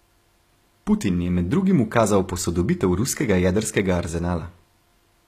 Putin je med drugim ukazal posodobitev ruskega jedrskega arzenala.